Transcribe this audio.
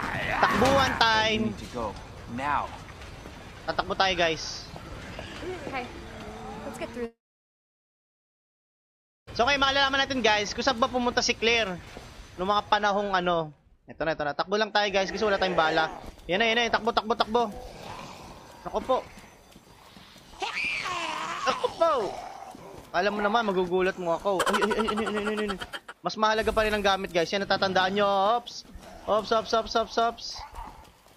Takbuhan time. We need to go. Now. Tatakbo tayo guys. Okay. Let's get through So okay, malalaman natin guys kung saan ba pumunta si Claire noong mga panahong ano. Ito na, ito na. Takbo lang tayo guys kasi wala tayong bala. Yan na, yan na. Takbo, takbo, takbo. Ako po. Ako po. Alam mo naman, magugulat mo ako. Ay, ay, ay, ay, ay, ay, ay. Mas mahalaga pa rin ang gamit guys. Yan natatandaan nyo. Ops. Ops, ops, ops, ops, ops.